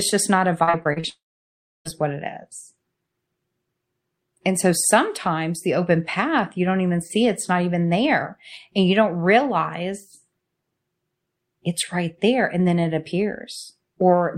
it's just not a vibrational is what it is. And so sometimes the open path, you don't even see it. it's not even there. And you don't realize it's right there. And then it appears or